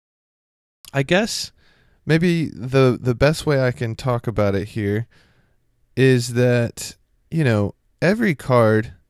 I guess maybe the, the best way I can talk about it here is that, you know, every card